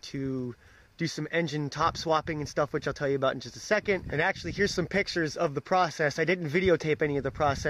to do some engine top swapping and stuff, which I'll tell you about in just a second. And actually, here's some pictures of the process. I didn't videotape any of the process